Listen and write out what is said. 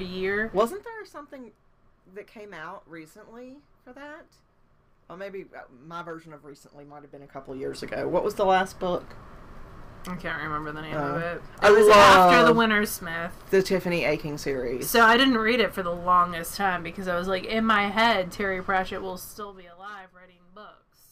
year? Wasn't there something that came out recently for that? Well, maybe uh, my version of recently might have been a couple years ago. What was the last book? I can't remember the name uh, of it. It I was after the Wintersmith. The Tiffany Aching series. So I didn't read it for the longest time because I was like, in my head, Terry Pratchett will still be alive writing books.